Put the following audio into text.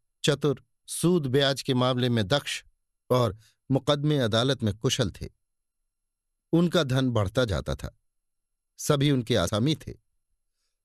चतुर सूद ब्याज के मामले में दक्ष और मुकदमे अदालत में कुशल थे उनका धन बढ़ता जाता था सभी उनके आसामी थे